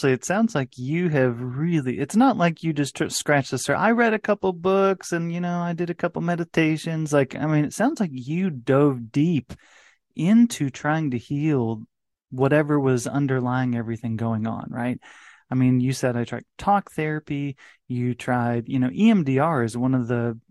it sounds like you have really, it's not like you just tr- scratched the surface. I read a couple books and, you know, I did a couple meditations. Like, I mean, it sounds like you dove deep into trying to heal whatever was underlying everything going on, right? I mean, you said I tried talk therapy, you tried, you know, EMDR is one of the